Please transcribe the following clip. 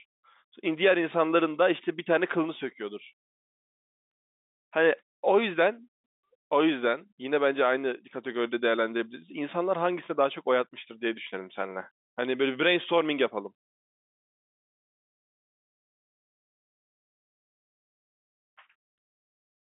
İn- Diğer insanların da işte bir tane kılını söküyordur. Hani o yüzden o yüzden yine bence aynı kategoride değerlendirebiliriz. İnsanlar hangisine daha çok oy atmıştır diye düşünelim seninle. Hani böyle bir brainstorming yapalım.